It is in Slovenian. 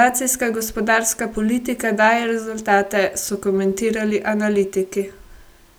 stimulacijska gospodarska politika daje rezultate, so komentirali analitiki.